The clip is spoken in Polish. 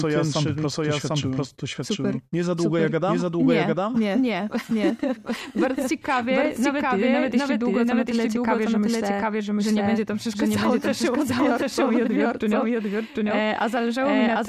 tym, czym co ja sam po prostu doświadczyłem. Super. Nie za długo ja gadam? Nie, nie. Bardzo ciekawie, nawet, nawet jeśli długo, to na tyle ciekawie, że myślę, że nie będzie to przeszkadzało naszym odbiorcom i odbiorczyniom. E, a